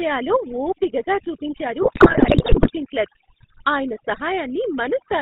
చేయాలో ఓపికగా చూపించారు ఆ రైల్వే బుకింగ్ క్లర్క్. ఆయన సహాయాన్ని మనసారా